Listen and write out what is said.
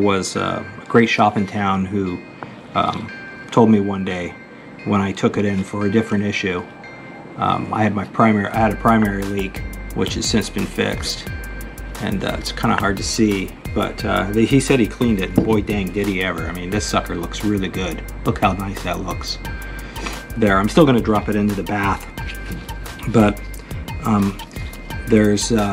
was a great shop in town who um, told me one day when I took it in for a different issue um, I had my primary, I had a primary leak, which has since been fixed, and uh, it's kind of hard to see. But uh, they, he said he cleaned it, and boy dang did he ever. I mean, this sucker looks really good. Look how nice that looks. There, I'm still gonna drop it into the bath, but um, there's uh,